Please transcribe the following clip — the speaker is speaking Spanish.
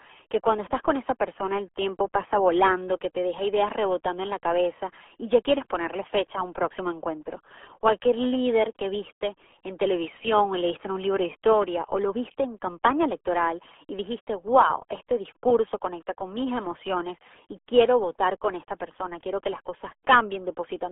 que cuando estás con esa persona el tiempo pasa volando, que te deja ideas rebotando en la cabeza y ya quieres ponerle fecha a un próximo encuentro. O aquel líder que viste en televisión, o leíste en un libro de historia, o lo viste en campaña electoral y dijiste, wow, este discurso conecta con mis emociones y quiero votar con esta persona, quiero que las cosas cambien depositando